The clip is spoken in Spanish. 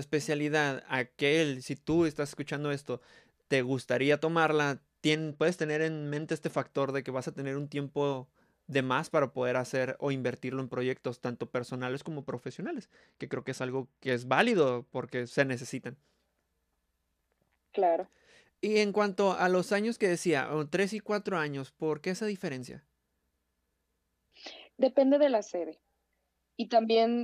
especialidad, aquel, si tú estás escuchando esto, te gustaría tomarla, puedes tener en mente este factor de que vas a tener un tiempo de más para poder hacer o invertirlo en proyectos tanto personales como profesionales, que creo que es algo que es válido porque se necesitan. Claro. Y en cuanto a los años que decía, o tres y cuatro años, ¿por qué esa diferencia? Depende de la sede. Y también